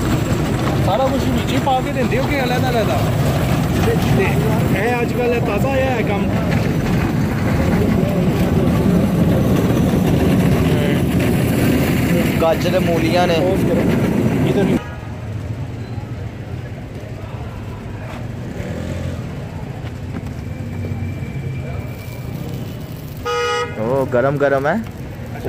سارا کچھ وچ ہی پا کے دیندے ہو کہ علیحدہ رہدا اے اج کل تازہ آیا ہے کم گاجر مولیاں نے گرم گرم ہے